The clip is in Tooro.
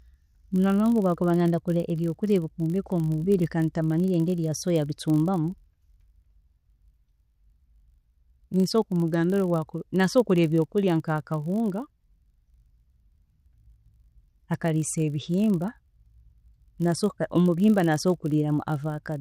Munywaani wange obu akuba nayenda kurya ebyokurya ebikwombeka omubiri kandi atamanyire engeri asobola kubicumbamu, nsobola kumugambira obu akuba ari, ninsobola kumugambira nasobola kurya akahunga, akariise ebihimba nasobola ebihimba na ovacado,